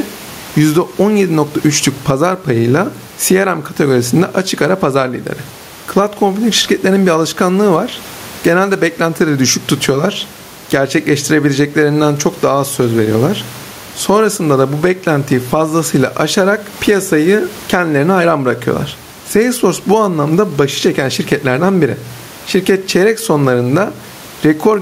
%17.3'lük pazar payıyla CRM kategorisinde açık ara pazar lideri. Cloud computing şirketlerinin bir alışkanlığı var. Genelde beklentileri düşük tutuyorlar. Gerçekleştirebileceklerinden çok daha az söz veriyorlar. Sonrasında da bu beklentiyi fazlasıyla aşarak piyasayı kendilerine hayran bırakıyorlar. Salesforce bu anlamda başı çeken şirketlerden biri. Şirket çeyrek sonlarında rekor